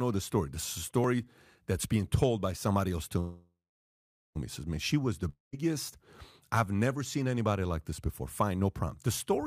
know the story. This is a story that's being told by somebody else to me. says, "Man, she was the biggest." I've never seen anybody like this before. Fine, no problem. The story